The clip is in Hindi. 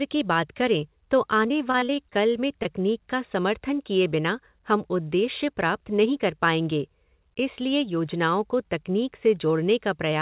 की बात करें तो आने वाले कल में तकनीक का समर्थन किए बिना हम उद्देश्य प्राप्त नहीं कर पाएंगे, इसलिए योजनाओं को तकनीक से जोड़ने का प्रयास